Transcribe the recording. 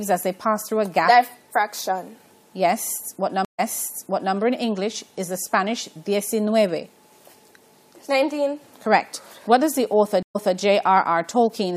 as they pass through a gap? Diffraction. Yes. What number in English is the Spanish diecinueve? 19. Correct. What does the author J.R.R. Tolkien's